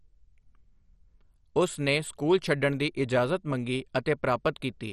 ਉਸਨੇ ਸਕੂਲ ਛੱਡਣ ਦੀ ਇਜਾਜ਼ਤ ਮੰਗੀ ਅਤੇ ਪ੍ਰਾਪਤ ਕੀਤੀ।